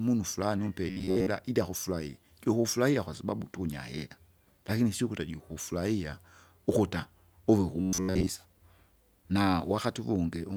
umunu frani umpele ihera, ili akufurahi, jukufurahia kwasababu tunyahera. Lakini sio ukuti ajukufurahia, ukuta uve kumfurahisa, na wakati uvungi